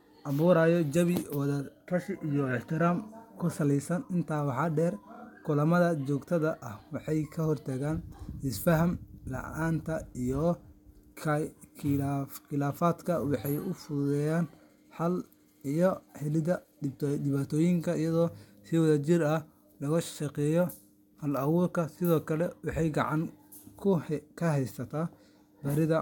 aburayo jawi wadha tashi iyo ixtiram kusaleysan, intas waxaa deer kulamaada jogtadha ah ee ka hortaga isfahanka iyo qilafaadka waxee u fudhudeyan iyo dalinka iyadho si wadha jir ah loga shaqeyo hal aburka sithokale waxee gacanta kahaysata